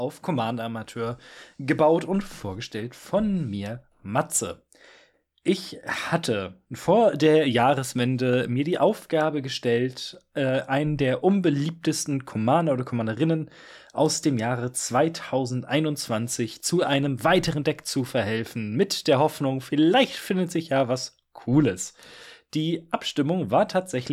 auf Commander Amateur, gebaut und vorgestellt von mir, Matze. Ich hatte vor der Jahreswende mir die Aufgabe gestellt, äh, einen der unbeliebtesten Commander oder Commanderinnen aus dem Jahre 2021 zu einem weiteren Deck zu verhelfen, mit der Hoffnung, vielleicht findet sich ja was Cooles. Die Abstimmung war tatsächlich